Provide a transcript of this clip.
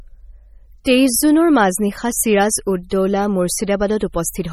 তেইছ জুনৰ মাজনিশা ছিৰাজ উদ দৌলা মুৰ্ছিদাবাদত উপস্থিত